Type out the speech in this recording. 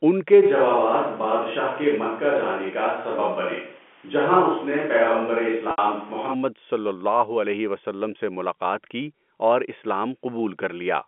ان کے جوابات بادشاہ کے مکہ جانے کا سبب بنے، جہاں اس نے پیغمبر اسلام محمد صلی اللہ علیہ وسلم سے ملاقات کی اور اسلام قبول کر لیا۔